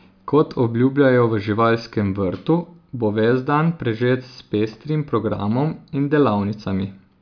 Kot obljubljajo v živalskem vrtu, bo ves dan prežet s pestrim programom in delavnicami.